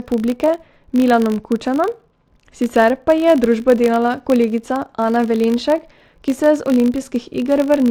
republike Milanom Kučanom, sicer pa ji je družbo delala kolegica Ana Velenšek, ki se je z olimpijskih iger